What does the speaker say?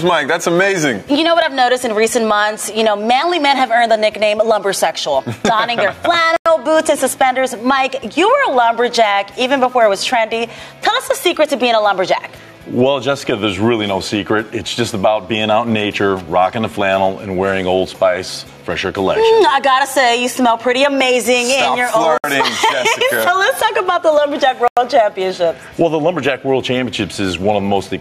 me. Mike. That's amazing. You know what I've noticed in recent months? You know, manly men have earned the nickname lumbersexual, donning their flannel boots, and suspenders. Mike, you were a lumberjack even before it was trendy. Tell us the secret to being a lumberjack. Well, Jessica, there's really no secret. It's just about being out in nature, rocking the flannel, and wearing Old Spice Fresher Collection. Mm, I gotta say, you smell pretty amazing Stop in your flirting, Old Spice. Jessica. so let's talk about the Lumberjack World Championships. Well, the Lumberjack World Championships is one of the most